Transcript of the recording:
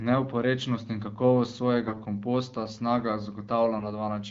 Neoporečnost in kakovost svojega komposta Snaga zagotavlja na dva